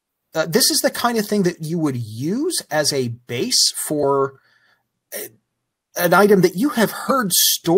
uh, this is the kind of thing that you would use as a base for eh, an item that you have heard stories